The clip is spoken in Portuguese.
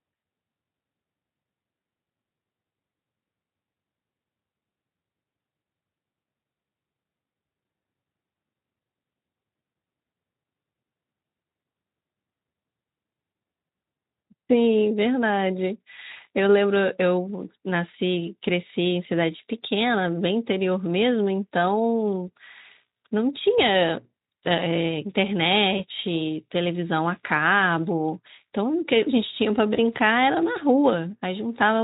sim, verdade. Eu lembro, eu nasci, cresci em cidade pequena, bem interior mesmo, então não tinha eh, internet, televisão a cabo. Então o que a gente tinha para brincar era na rua. Aí juntava